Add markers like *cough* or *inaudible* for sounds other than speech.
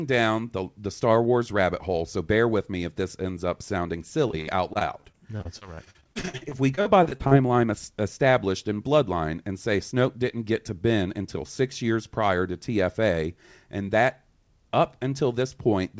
down the, the Star Wars rabbit hole, so bear with me if this ends up sounding silly out loud. No, it's all right. *laughs* if we go by the timeline established in Bloodline and say Snoke didn't get to Ben until six years prior to TFA, and that up until this point,